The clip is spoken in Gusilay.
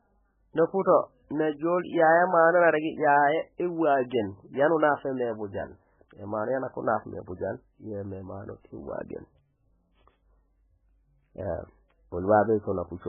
naputo najool yayé émano narégi yayé éwagéén; yaan unáfémé bujaal. Ēmano yaan nak unaaf mé bujaal yo yoomé émano éwagéén, oli babé son nak ucoho